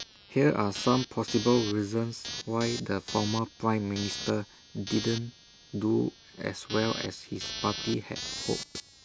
here are some possible reasons why the former Prime Minister didn't do as well as his party had hoped